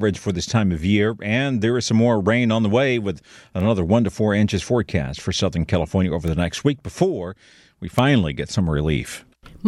average for this time of year, and there is some more rain on the way with another 1 to 4 inches forecast for Southern California over the next week before we finally get some relief.